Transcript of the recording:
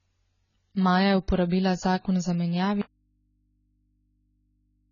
Maja je uporabila zakon o zamenjavi